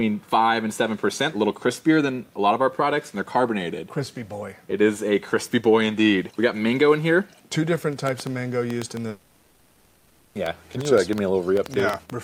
between 5 and 7%, a little crispier than a lot of our products, and they're carbonated. Crispy boy. It is a crispy boy indeed. We got mango in here. Two different types of mango used in this, Yeah, can it's you uh, just, uh, give me a little re up Yeah,